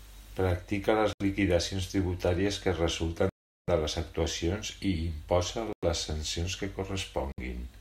Practica les liquidacions tributàries que resulten de les actuacions i imposa les sancions que corresponguin.